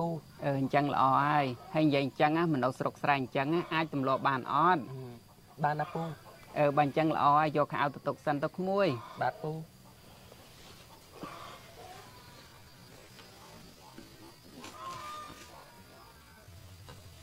ូអឺអញ្ចឹងល្អហើយហើយនិយាយអញ្ចឹងមនុស្សស្រុកស្រែអញ្ចឹងអាចទម្លាប់បានអត់បានណាពូអឺបើអញ្ចឹងល្អហើយយកខោទៅទុកសិនទៅក្មួយបាទពូ